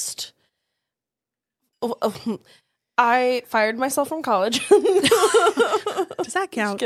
Oh, oh, hmm. I fired myself from college. Does that count? Just